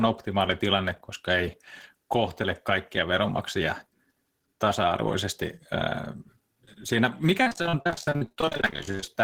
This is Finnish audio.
optimaali tilanne, koska ei kohtele kaikkia veronmaksajia tasa-arvoisesti. Siinä, mikä on tässä nyt todennäköisyys, että tämä